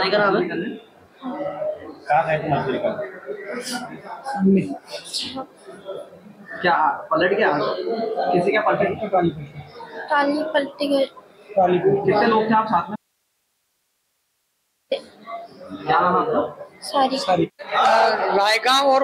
है क्या पलट गया किसी का पलट टाली पलटी गई टाली कितने लोग थे आप साथ में रायगांव और